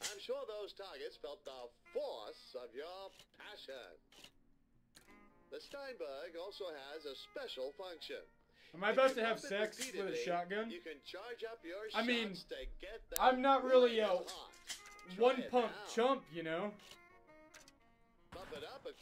I'm sure those targets felt the force of your passion. The Steinberg also has a special function. Am I supposed to have sex with a shotgun? You can charge up your I mean, I'm not really a one pump chump, you know. Pop it up a